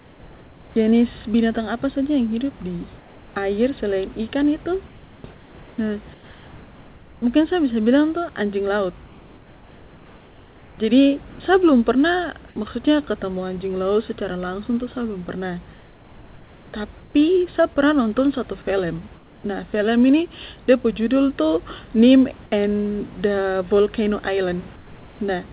jenis binantang apa saja yang hidup air selain ikan itu mungkin sa bisa bilang itu anjing laut jadi sa belum pernah maksudnya ketemu anjing laut secara langsung tapi sa belum pernah tapi sa pernah nonton satu film nah film ini de pu judul tuh nim and dalvocano island nah